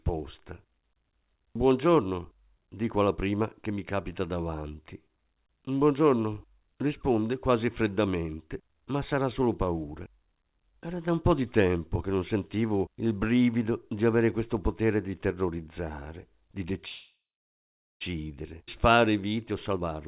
risposta. Buongiorno, dico alla prima che mi capita davanti. Buongiorno, risponde quasi freddamente, ma sarà solo paura. Era da un po' di tempo che non sentivo il brivido di avere questo potere di terrorizzare, di decidere, disfare vite o salvarle.